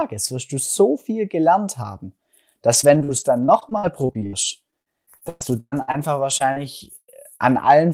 Tages wirst du so viel gelernt haben, dass wenn du es dann nochmal probierst, dass du dann einfach wahrscheinlich an allen